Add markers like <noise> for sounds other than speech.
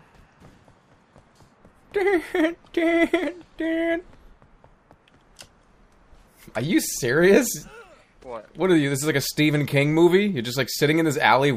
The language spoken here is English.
<laughs> Are you serious? What? What are you? This is like a Stephen King movie? You're just like sitting in this alley